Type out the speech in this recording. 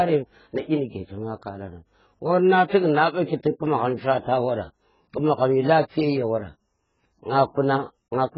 nu inuke chema kalaran wara na tik na mbaki tu nmagham shwata wara tu magham shi lafiye ye wara nga kuna nga kuna,